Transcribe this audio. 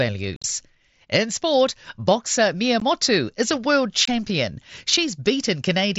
values. In sport, boxer Mea Motu is a world champion. She's beaten Canadian